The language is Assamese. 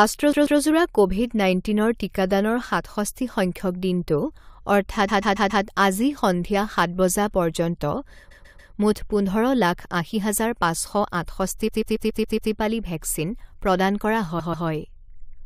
ৰাষ্ট্ৰজোৰা ক'ভিড নাইণ্টিনৰ টিকাদানৰ সাতষষ্ঠি সংখ্যক দিনটো অৰ্থাৎ আজি সন্ধিয়া সাত বজা পৰ্যন্ত মুঠ পোন্ধৰ লাখ আশী হাজাৰ পাঁচ শ আঠষষ্ঠি পালি ভেকচিন প্ৰদান কৰা হয়।